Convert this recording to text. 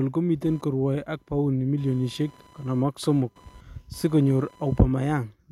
komiten korwae ak pauni millinishek 53 sikonyor Aubameyang